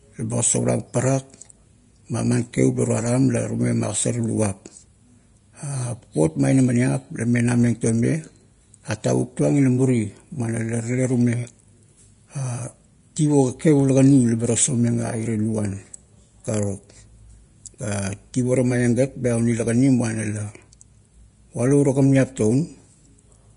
eba osourang parak ma man kakevup la tuaram la tume magosat luvap. Papot ma inamaniap, lame nameng toime, a tavuk tuang ila muri, muana la tale rume tivo kakep ula kanu, laba tosoumeng a irie lauan, karuk. tivo temaieng gat, me aun ilakanai muan la, uaolo urio kamniap toun,